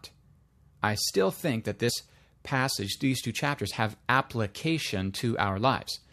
I still think that this passage, these two chapters, have application to our lives.